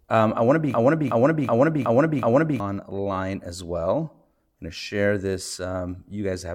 um, I want to begin, online as well. I'm going to share this. Um, you guys have